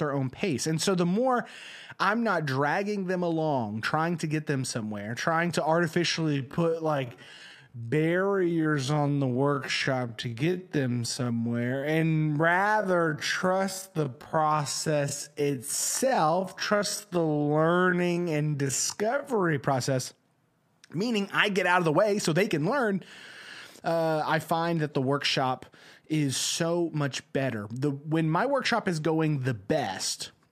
their own pace. And so the more I'm not dragging them along, trying to get them somewhere, trying to artificially put like barriers on the workshop to get them somewhere, and rather trust the process itself, trust the learning and discovery process, meaning I get out of the way so they can learn. Uh, I find that the workshop is so much better. The when my workshop is going the best,